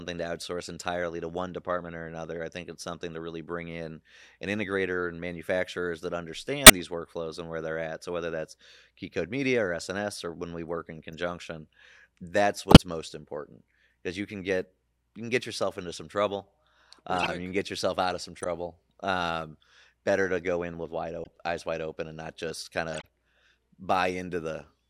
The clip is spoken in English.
something to outsource entirely to one department or another. I think it's something to really bring in an integrator and manufacturers that understand these workflows and where they're at. So whether that's Key Code Media or SNS or when we work in conjunction, that's what's most important because you can get you can get yourself into some trouble. Um, you can get yourself out of some trouble. Um, better to go in with wide op- eyes wide open and not just kind of buy into the